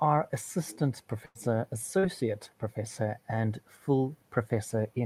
are assistant professor, associate professor, and full professor in